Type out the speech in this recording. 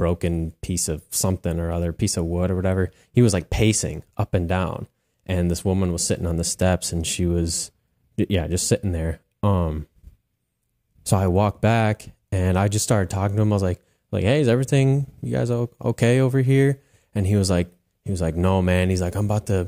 broken piece of something or other, piece of wood or whatever. He was like pacing up and down. And this woman was sitting on the steps and she was, yeah, just sitting there. Um, so I walked back and I just started talking to him. I was like, like, hey, is everything you guys okay over here? And he was like, he was like, no, man. He's like, I'm about to,